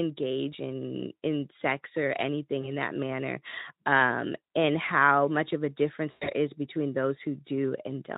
engage in in sex or anything in that manner, um, and how much of a difference there is between those who do and don't.